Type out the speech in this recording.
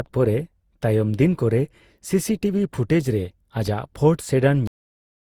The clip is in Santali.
ᱟᱫ ᱯᱚᱨᱮ ᱛᱟᱭᱚᱢ ᱫᱤᱱᱠᱚᱨᱮ ᱥᱤᱥᱤᱴᱤᱵᱷᱤ ᱯᱷᱩᱴᱮᱡᱽᱨᱮ ᱟᱭᱟᱜ ᱯᱷᱳᱨᱰ ᱥᱮᱰᱟᱱ ᱞᱮᱱᱟ,